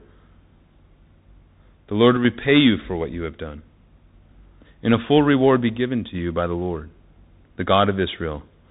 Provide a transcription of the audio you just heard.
The Lord repay you for what you have done, and a full reward be given to you by the Lord, the God of Israel,